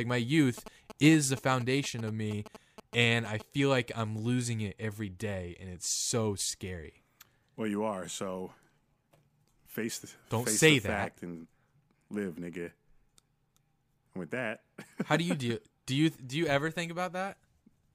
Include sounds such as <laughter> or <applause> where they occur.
my youth is the foundation of me, and I feel like I'm losing it every day, and it's so scary. Well, you are. So Face the don't face say the that and live, nigga. And with that, <laughs> how do you do? Do you do you ever think about that?